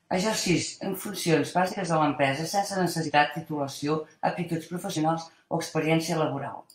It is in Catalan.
Exercix funcions bàsiques de l'empresa sense necessitat titulació, aptituds professionals o experiència laboral.